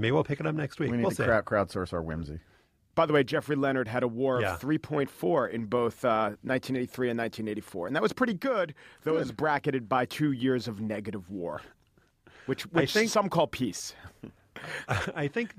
maybe we'll pick it up next week. We need we'll to crowd, crowdsource our whimsy. By the way, Jeffrey Leonard had a war yeah. of 3.4 in both uh, 1983 and 1984. And that was pretty good, though good. it was bracketed by two years of negative war which, which think, some call peace. I think